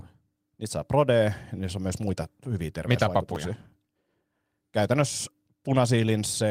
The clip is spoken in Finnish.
Niitä saa prode, niissä on myös muita hyviä terveysvaikutuksia. Mitä papuja? Käytännössä punaisia linssejä,